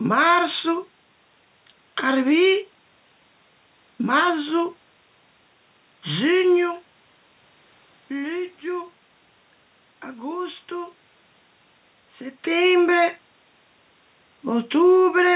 marso, arvî, mazzo, zugno, luggio, agosto, settembre, ötobre,